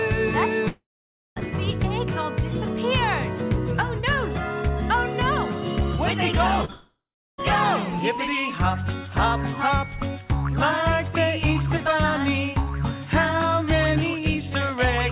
That's The eggs all disappeared. Oh no! Oh no! Where'd they, go? Go! go? hop, hop. hop.